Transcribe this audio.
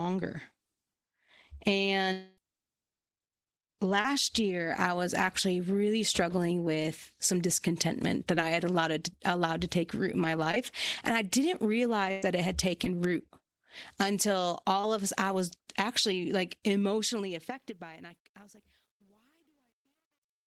longer. And last year I was actually really struggling with some discontentment that I had allowed to, allowed to take root in my life and I didn't realize that it had taken root until all of us I was actually like emotionally affected by it. And I, I was like, why do I feel this way?